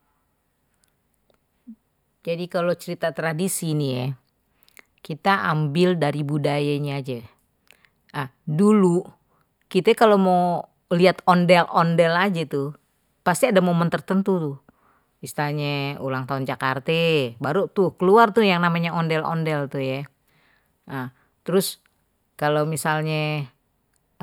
Jadi kalo cerita tradisi nih ye kita ambil dari budayanya aje dulu kita kalau mau lihat ondel-ondel aje tu pasti ada momen tertentu misalnye ulang tahun jakarte baru tuh keluar tuh yang namanya ondel-ondel tuh ye terus kalau misalnye